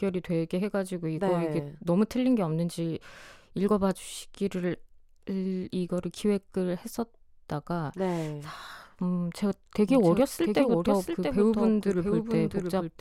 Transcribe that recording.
되게 해가지고 이거 네. 이게 너무 틀린 게 없는지 읽어봐 주시기를 이거를 기획을 했었다가 네. 아, 음, 제가 되게 어렸을 때부터 그 배우분들을 볼 때 복잡